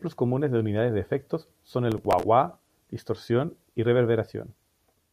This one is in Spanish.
comunes de unidades de efectos son el wah-wah, distorsión y reverberación.